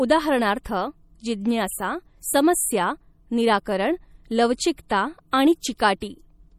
उदाहरणार्थः जिज्ञासा समस्या निराकरण लवचिकता आणि चिकाटी.